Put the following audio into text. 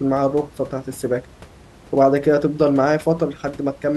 معاه الرخصه بتاعت السباكه وبعد كده تفضل معاه فتره لحد ما تكمل